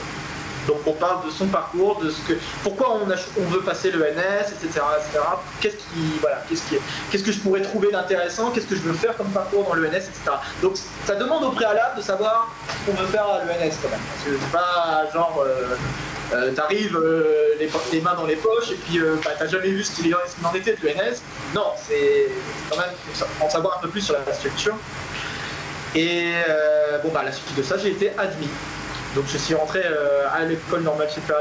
Donc on parle de son parcours, de ce que, pourquoi on, veut passer le etc. Qu'est-ce qui, voilà, qu'est-ce qui, qu'est-ce que je pourrais trouver d'intéressant, qu'est-ce que je veux faire comme parcours dans le etc. Donc ça demande au préalable de savoir ce qu'on veut faire à l'ENS quand même. Parce que c'est pas genre, tu euh, arrives euh, t'arrives les, mains dans les poches et puis bah, t'as jamais vu ce qu'il en était de l'ENS. Non, c'est quand même en savoir un peu plus sur la structure. Et euh, bon, bah, la suite de ça, j'ai été admis. Donc je suis rentré euh, à l'école normale